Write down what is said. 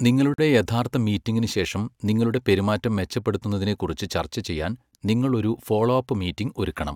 നിങ്ങളുടെ യഥാർത്ഥ മീറ്റിംഗിന് ശേഷം, നിങ്ങളുടെ പെരുമാറ്റം മെച്ചപ്പെടുത്തുന്നതിനെക്കുറിച്ച് ചർച്ച ചെയ്യാൻ നിങ്ങൾ ഒരു ഫോളോ അപ്പ് മീറ്റിംഗ് ഒരുക്കണം.